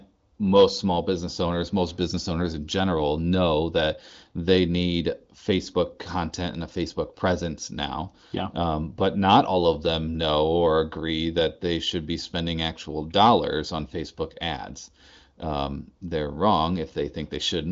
Most small business owners, most business owners in general, know that they need Facebook content and a Facebook presence now. Yeah. Um, but not all of them know or agree that they should be spending actual dollars on Facebook ads. Um, they're wrong if they think they shouldn't